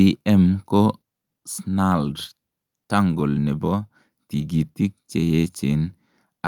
AVM ko snarled tangle nebo tikitik cheyechen